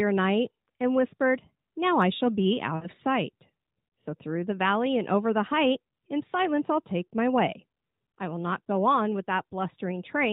night and whispered, now I shall be out of sight. So through the valley and over the height, in silence I'll take my way. I will not go on with that blustering train,